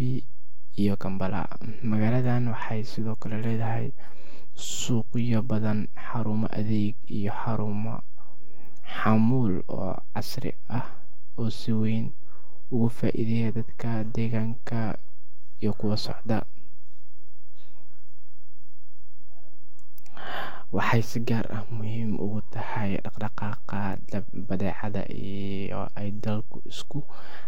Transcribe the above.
iyo Kampala. Magaaladan waxay sidoo kale leedahay suuqyo badan, xarumo adeeg, iyo xarumo xamuul oo casri ah oo si weyn uga faa’iideeya dadka deegaanka iyo kuwa socda. Waxay si gaar ah muhiim ugu tahay dhaqdhaqaaqa badeecadaha ay dalalku isku